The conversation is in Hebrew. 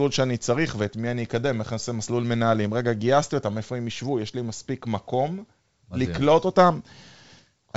שאני צריך ואת מי אני אקדם? איך אני עושה מסלול מנהלים? רגע, גייסתי אותם, איפה הם ישבו? יש לי מספיק מקום לקלוט אותם?